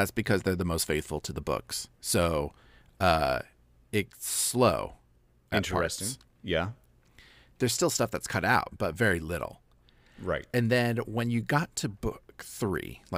that's because they're the most faithful to the books. So uh, it's slow. Interesting. Parts. Yeah. There's still stuff that's cut out, but very little. Right. And then when you got to book three,